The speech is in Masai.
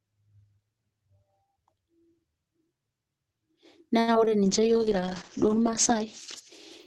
enkare silence naa oore ninche iyiok duo kiira irmaasae